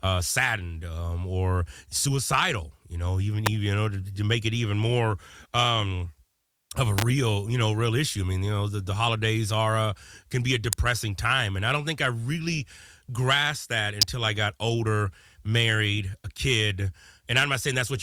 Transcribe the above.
uh, saddened um, or suicidal you know even even you know to, to make it even more um, of a real, you know, real issue. I mean, you know, the, the holidays are uh, can be a depressing time, and I don't think I really grasped that until I got older, married, a kid. And I'm not saying that's what